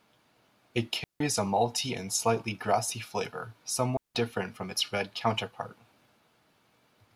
It carries a malty and slightly grassy flavour somewhat different from its red counterpart.